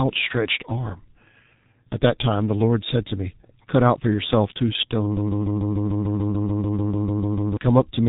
outstretched arm. At that time the Lord said to me, cut out for yourself two stone come up to me